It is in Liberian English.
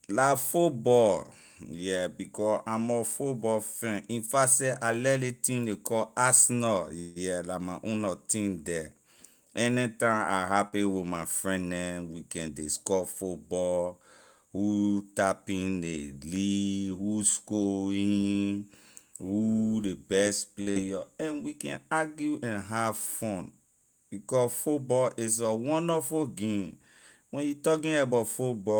La football yeah because i’m a football fan infact seh I like ley team ley call arsenal yeah la my own nor team the anytime I happy with my friend neh we can discuss football who tapping ley league who scoring who ley best player and we can argue and have fun becor football is a wonderful game when you talking abor football